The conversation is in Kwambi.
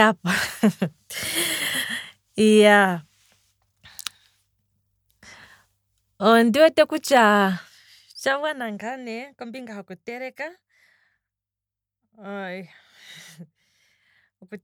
po iyaa, ondi wete kutya otsha gwana ngaa ne kombinga hoku teleke oku